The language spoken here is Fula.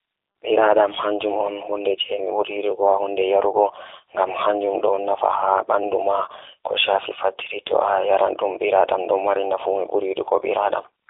Miɗo njiddaade fiyaangu ngal ko ceedu ngal waawde waɗude ngam njiddaade ngal e heɓre ngal. Mi waɗataa waɗude ngal ngal ceedu.